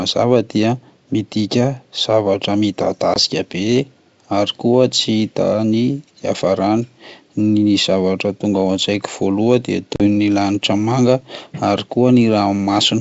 mazava dia midika zavatra midadasika be ary koa tsy hita ny hiafarany, ny zavatra tonga ao an-tsaiko voalohany dia toy ny lanitra manga ary koa ny ranomasina.